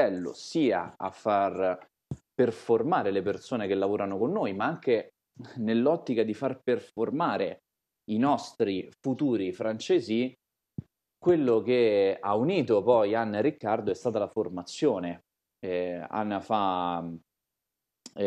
modello, sia a far performare le persone che lavorano con noi, ma anche nell'ottica di far performare i nostri futuri francesi, quello che ha unito poi Anna e Riccardo è stata la formazione. Eh, Anna fa